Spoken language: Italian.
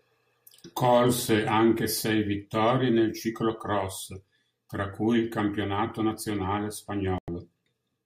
Colse anche sei vittorie nel ciclocross, tra cui il campionato nazionale spagnolo.